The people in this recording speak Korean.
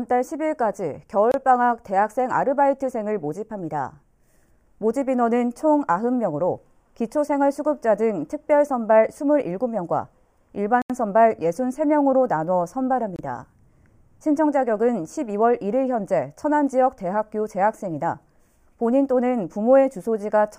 달 10일까지 겨울방학 대학생 아르바이트생을 모집합니다. 모집 인원은 총 90명으로 기초생활수급자 등 특별 선발 27명과 일반 선발 63명으로 나눠 선발합니다. 신청 자격은 12월 1일 현재 천안 지역 대학교 재학생이나 본인 또는 부모의 주소지가